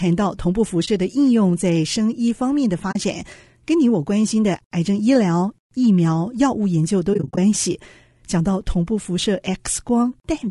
谈到同步辐射的应用在生医方面的发展，跟你我关心的癌症医疗、疫苗、药物研究都有关系。讲到同步辐射、X 光、蛋